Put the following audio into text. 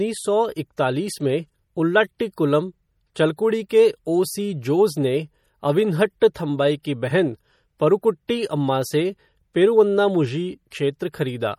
उन्नीस सौ इकतालीस में, उल्लाट्टीकुलम, चलकुडी के ओ सी जोस ने अविन्हट्ट थंबाई की बहन परुकुट्टी अम्मा से पेरूवन्नामुझी क्षेत्र खरीदा।